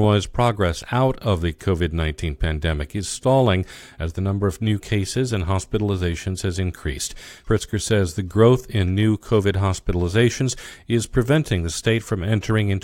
progress out of the COVID 19 pandemic is stalling as the number of new cases and hospitalizations has increased. Pritzker says the growth in new COVID hospitalizations is preventing the state from entering into